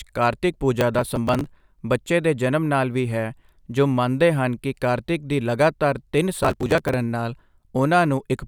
ਕਾਰਤਿਕ ਪੂਜਾ ਦਾ ਸਬੰਧ ਬੱਚੇ ਦੇ ਜਨਮ ਨਾਲ ਵੀ ਹੈ ਜੋ ਮੰਨਦੇ ਹਨ ਕਿ ਕਾਰਤਿਕ ਦੀ ਲਗਾਤਾਰ ਤਿੰਨ ਸਾਲ ਪੂਜਾ ਕਰਨ ਨਾਲ ਉਹਨਾਂ ਨੂੰ ਇੱਕ